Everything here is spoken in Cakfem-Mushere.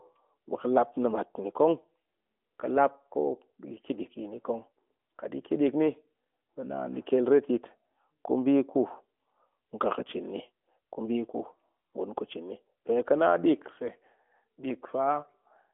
ɓe ka lap nimat ni kong ka lap ko ɗi ki ɗik yini kong, kat ɗi ki ɗik ni ɓe naan ɗi kyel retyit ku mbii ku nga ƙɨ cin ni, ku mbii ku ngun ƙɨ cin ni pe ku nna ɗik se, ɗik fa